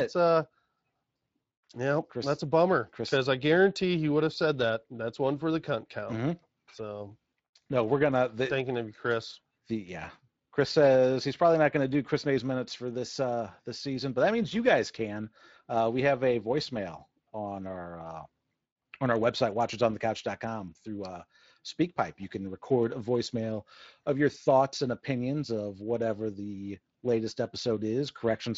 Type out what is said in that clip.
That's, uh, yeah, Chris, that's a bummer because I guarantee he would have said that. That's one for the cunt count. Mm-hmm. So, no, we're gonna the, thinking of you, Chris. The yeah, Chris says he's probably not going to do Chris Nay's minutes for this uh, this season, but that means you guys can. Uh, we have a voicemail on our uh, on our website, watchersonthecouch.com through uh, SpeakPipe. You can record a voicemail of your thoughts and opinions of whatever the latest episode is, corrections